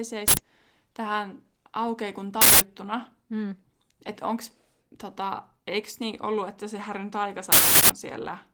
seis, seis. Tähän aukeaa kuin taiottuna. Mm. Että onks, tota, Eikö niin ollut, että se Härin taikasauvakin on siellä